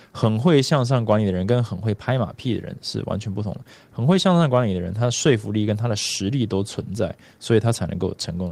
很会向上管理的人跟很会拍马屁的人是完全不同的。很会向上管理的人，他的说服力跟他的实力都存在，所以他才能够成功